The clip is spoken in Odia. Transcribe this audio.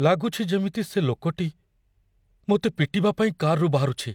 ଲାଗୁଛି ଯେମିତି ସେ ଲୋକଟି ମୋତେ ପିଟିବା ପାଇଁ କାର୍‌ରୁ ବାହାରୁଛି।